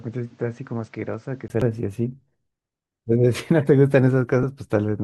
repente está así como asquerosa, que salen tripas y así. Es decir, si no te gustan esas cosas, pues tal vez